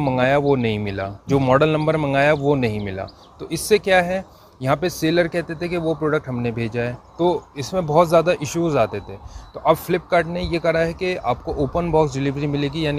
मंगाया वो नहीं मिला जो मॉडल नंबर मंगाया वो नहीं मिला तो इससे क्या है यहाँ पे सेलर कहते थे कि वो प्रोडक्ट हमने भेजा है तो इसमें बहुत ज़्यादा इश्यूज आते थे तो अब फ्लिपकार्ट ने ये करा है कि आपको ओपन बॉक्स डिलीवरी मिलेगी यानी